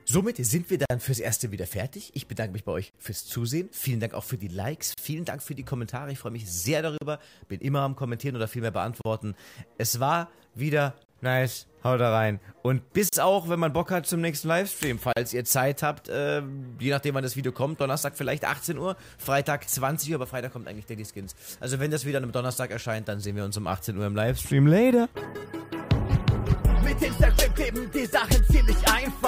Somit sind wir dann fürs Erste wieder fertig. Ich bedanke mich bei euch fürs Zusehen. Vielen Dank auch für die Likes. Vielen Dank für die Kommentare. Ich freue mich sehr darüber. Bin immer am Kommentieren oder vielmehr beantworten. Es war wieder nice. Haut da rein. Und bis auch, wenn man Bock hat zum nächsten Livestream. Falls ihr Zeit habt, äh, je nachdem wann das Video kommt. Donnerstag vielleicht 18 Uhr, Freitag 20 Uhr, aber Freitag kommt eigentlich Daddy Skins. Also wenn das wieder am Donnerstag erscheint, dann sehen wir uns um 18 Uhr im Livestream. Later! Mit Instagram Leben, die Sachen ziemlich einfach.